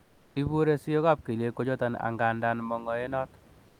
ibure siyokab kelyek kouchuton angandan mong'ooenot